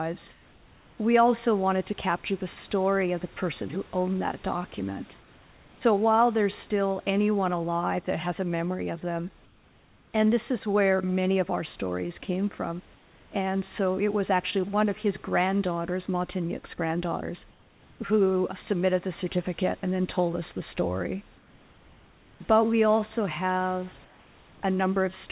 archives, we also wanted to capture the story of the person who owned that document. So, while there's still anyone alive that has a memory of them, and this is where many of our stories came from and so it was actually one of his granddaughters, Martin Yek's granddaughters, who submitted the certificate and then told us the story. But we also have a number of